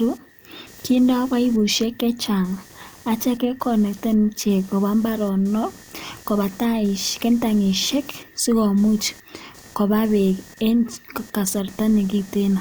kindo bibushek che chang agityo kekonnecten ichek koba mbaronok, koba tangishek si komuch koba beek en kasarta ne giteno.